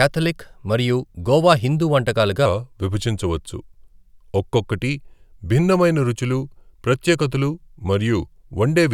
Catholic మరియు గోవా హిందూ వంటకాలుగా విభజించవచ్చు, ఒక్కొక్కటి భిన్నమైన రుచులు, ప్రత్యేకతలు మరియు వండే